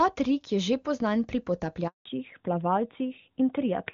Ta trik je že poznan pri potapljačih, plavalcih in triatloncih.